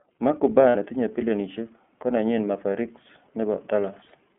Mark Cuban netinye bilionisiek, konenyin Mavericks nebo Dallas.